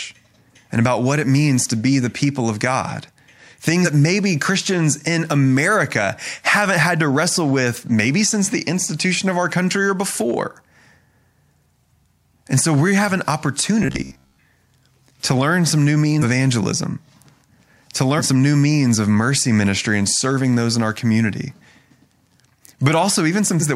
and about what it means to be the people of God. Things that maybe Christians in America haven't had to wrestle with, maybe since the institution of our country or before. And so we have an opportunity to learn some new means evangelism, to learn some new means of mercy ministry and serving those in our community but also even some that